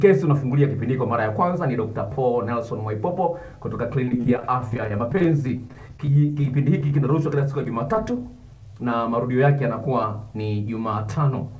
case unafungulia kipindi kwa mara ya kwanza, ni Dr. Paul Nelson Mwaipopo kutoka kliniki ya afya ya mapenzi. Kipindi hiki kinarushwa kila siku ya Jumatatu na marudio yake yanakuwa ni Jumatano